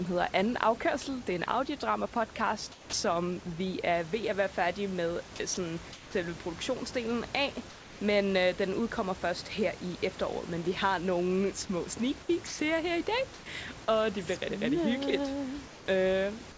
hedder Anden Afkørsel. Det er en audiodrama-podcast, som vi er ved at være færdige med øh, sådan, selve produktionsdelen af, men øh, den udkommer først her i efteråret. Men vi har nogle små sneak peeks til jer her i dag, og det bliver Spindende. rigtig, rigtig hyggeligt. Øh,